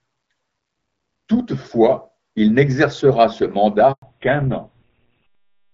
Toutefois, il n'exercera ce mandat qu'un an.